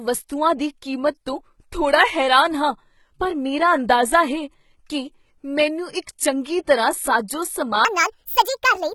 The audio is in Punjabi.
ਵਸਤੂਆਂ ਦੀ ਕੀਮਤ ਤੋਂ ਥੋੜ੍ਹਾ ਹੈਰਾਨ ਹਾਂ, ਪਰ ਮੇਰਾ ਅੰਦਾਜ਼ਾ ਹੈ ਕੀ ਮੈਨੂੰ ਇੱਕ ਚੰਗੀ ਤਰ੍ਹਾਂ ਸਾਜੋ ਸਮਾਨ ਨਾਲ ਸਜੇ ਘਰ ਲਈ